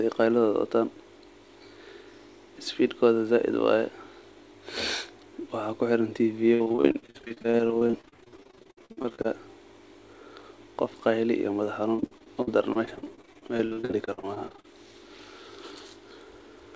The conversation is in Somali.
iyo qeylidoda watov sbeedkoda zaid waye, waxa kuxiran tiviya wawen iyo sbika waween marka qof qeylo iyo madax xanun udaran meeshan meel uu gali karo maahan.